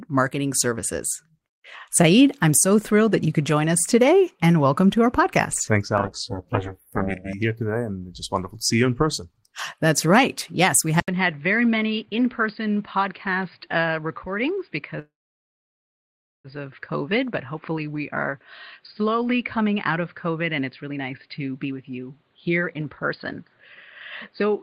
marketing services. Saeed, I'm so thrilled that you could join us today and welcome to our podcast. Thanks, Alex. A pleasure for me to be here today and just wonderful to see you in person. That's right. Yes, we haven't had very many in person podcast uh, recordings because of COVID, but hopefully we are slowly coming out of COVID and it's really nice to be with you here in person. So, you and I had a chance to